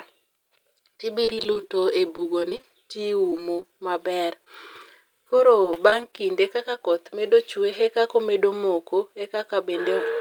tibiro iluto e bugoni to iumo maber. Koro bang' kinde kaka koth medo chwee e kaka omedo moko e kaka bende,